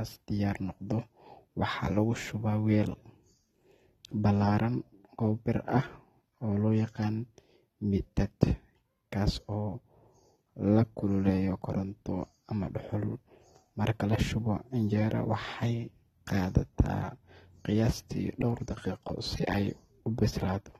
diyaar noqdo, waxaa lagu shubaa weel ballaaran oo bir ah oo loo yaqaan mitad, kaas oo la kululeeyo koronto ama dhuxul. Marka la shubo, injera waxay qaadataa qiyaastii dhowr daqiiqo si ay u bislaato